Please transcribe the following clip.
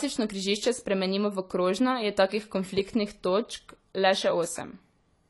klasično križišče spremenimo v krožno, je takih konfliktnih točk le še osem.